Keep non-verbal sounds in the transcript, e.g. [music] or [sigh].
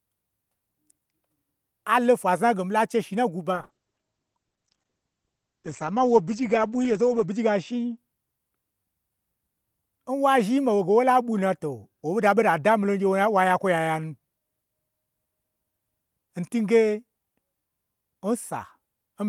A lo fwazna ge mila che shi n gwu ba, n san ma wo byigiga ɓwui, oza n wo ɓo n byigiga shi nyi, n wa zhi ma woge wo la ɓwui na to, owo da ɓota damilon, [unintelligible] gye n hayi wa yakwo yaganu n tunge, nsa n